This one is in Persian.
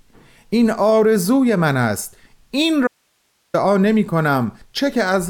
این آرزوی من است این را ادعا نمی کنم چه که از